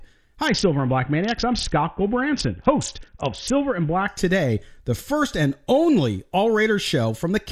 Hi, Silver and Black Maniacs. I'm Scott Gulbransen, host of Silver and Black Today, the first and only All Raiders show from the